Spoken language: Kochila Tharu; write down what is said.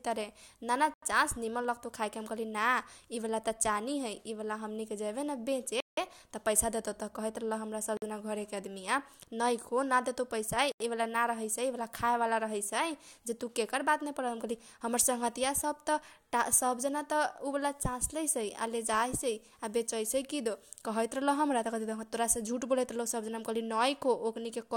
तारे नान चास उ बाला त चानी है इ बाला हमनी के जैबेन बेचे त पैसा देतौ । त कहैत रहलै घरेके सब आदमीया ना देतौ। इ बाला ना रहैसै इ बाला खाए बाला रहैसै जे तु केकर बातमे परल बारे? हम कहली संगघतीया सब त उ बाला चासो लेइसै आ उ बाला लेजाइसै आ बेचैसै किदो कहैत रहल हमरा। त किदो तोरासे सब जना झुट बोलैत रहलउ त हम कहली नैखो ओकनीके